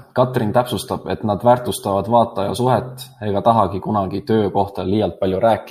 Katrin täpsustab, et nad väärtustavad vaataja suhet ega tahagi kunagi töö kohta liialt palju rääkida